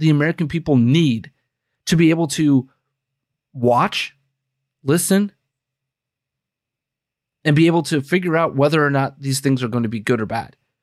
the American people need to be able to watch, listen, and be able to figure out whether or not these things are going to be good or bad.